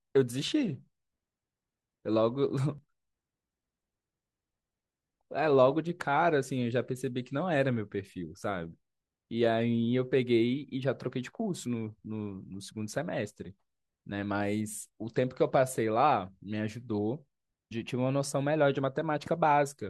eu desisti. Eu logo, é, logo de cara, assim, eu já percebi que não era meu perfil, sabe? E aí eu peguei e já troquei de curso no, no, no segundo semestre. né? Mas o tempo que eu passei lá me ajudou, tive uma noção melhor de matemática básica.